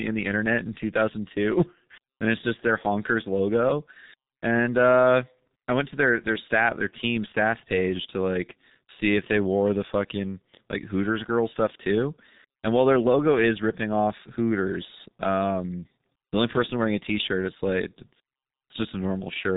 in the internet in 2002, and it's just their Honkers logo. And uh, I went to their their staff their team staff page to like see if they wore the fucking like Hooters girl stuff too. And while their logo is ripping off Hooters, um, the only person wearing a t-shirt, it's like it's, it's just a normal shirt.